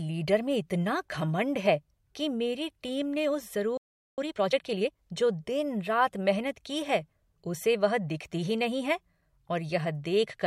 leader में इतना घमंड है कि मेरी टीम ने उस ज़रूरी प्रोजेक्ट के लिए जो दिन रात मेहनत की है उसे वह दिखती ही नहीं है और यह देखकर